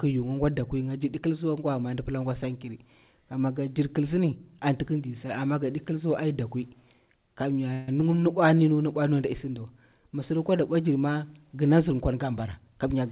wungi gwa dakwinga ji di kil siwa gwa ama ndi pila ngwa salkir ama ga gir kilsini anti kinzi sal ama gadi kilsiwa ai dakwiy kamya nungum nu bwani nungum nubwaniwa ndadi sindiwa mi su lukwa da bwajirma gina bzirn kwan gin bara kamya